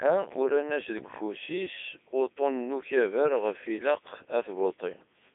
uran-as deg ufus-is uṭṭun n ukabar ɣef ialq ad tbuṭṭi.